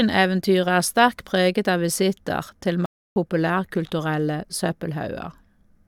Actioneventyret er sterkt preget av visitter til populærkulturelle søppelhauger.